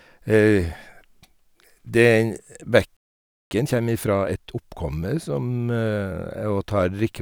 det er en Bekken kjem ifra et oppkomme som jeg òg tar